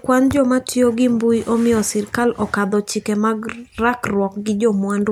ekwan jokmatiyo gi mbui omiyo sirkal okadho chike mag rakruok gi jomaundu